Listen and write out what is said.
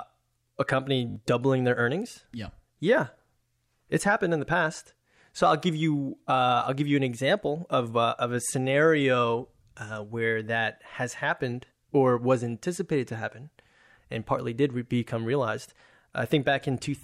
a company doubling their earnings. Yeah. Yeah, it's happened in the past. So I'll give you uh, I'll give you an example of uh, of a scenario uh, where that has happened or was anticipated to happen and partly did re- become realized. I think back in